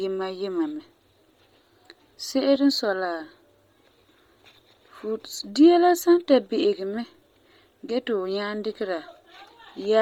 yima yima mɛ. Se'ere n sɔi la fu dia la san ta bi'igɛ mɛ gee ti fu nyaam dikera